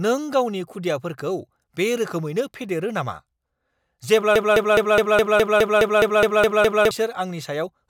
नों गावनि खुदियाफोरखौ बे रोखोमैनो फेदेरो नामा? जेब्लानो बिसोर आंनि सायाव